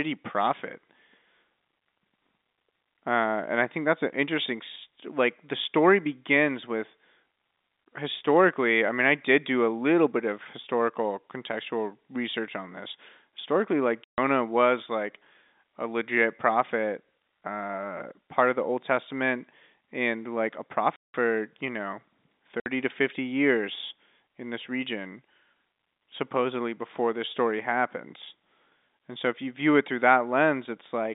prophet. Uh, and I think that's an interesting, st- like, the story begins with historically. I mean, I did do a little bit of historical contextual research on this. Historically, like, Jonah was like a legit prophet, uh, part of the Old Testament and like a prophet for you know 30 to 50 years in this region supposedly before this story happens and so if you view it through that lens it's like